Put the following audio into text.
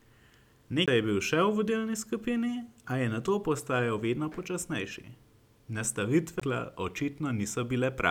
Nekaj je bil še v vodilni skupini, a je nato postajal vedno počasnejši: "Nastavitve motocikla očitno niso bile